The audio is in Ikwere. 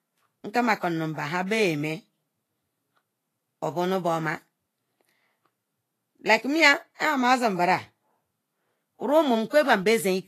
obro ba oma like mi yan amazin nbra nkwe kwun rumun zin